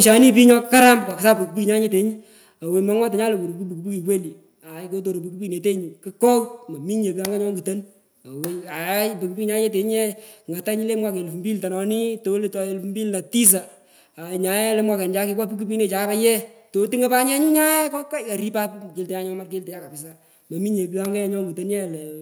ani pich nyokaram kapsa karam puki pukinyan nyetengu ku mongot tonyan lowur ku puki puki aai kotoron puki pukinetenyo kukogh mominye kugh ooya nyonguton owoi aai puki pukinyoni ye nyetenyu ng’ato nyini lo mwaka elfu mpili tanoni tolutan elpu mpili na tisa aai nyae le mwaka nichae kipka pukipukine chae ipo ye totungon pat nyenyu nyae kokai oripan keitonyan nyoman keltonyan kapsa mominye kugh anga ye nyongu ton ye